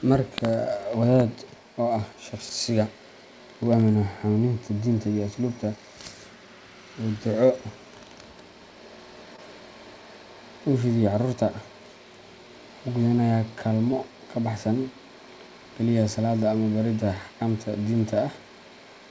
Marka wadaad oo ah shakhsiga lagu aamino hanuuninta diinta iyo asluubta uu duco u fidiyo carruurta, wuxuu gudanayaa kaalmo ka baxsan keliya salaadda ama baridda axkaamta diiniga ah; wuxuu